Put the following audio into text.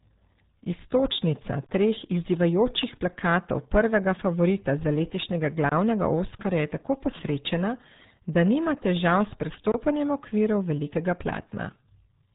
Iztočnica treh izzivajočih plakatov prvega favorita za letošnjega glavnega oskarja je tako posrečena, da nima težav s prestopanjem okvirov velikega platna.